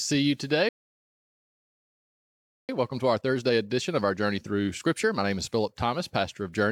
see you today. Welcome to our Thursday edition of our Journey Through Scripture. My name is Philip Thomas, pastor of Journey